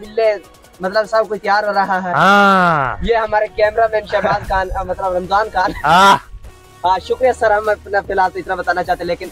बिल्ले मतलब सब कुछ तैयार हो रहा है आ, हाँ। ये हमारे कैमरा मैन शहबाज खान मतलब रमजान खान हाँ शुक्रिया सर हम अपना फिलहाल तो इतना बताना चाहते हैं लेकिन